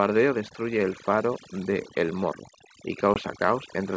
bombardeo destruye el faro de El Morro y causa caos entre